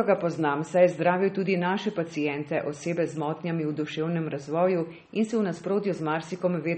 ga poznam, saj je zdravil tudi naše paciente, osebe z motnjami v duševnem razvoju, in si v nasprotju z marsikom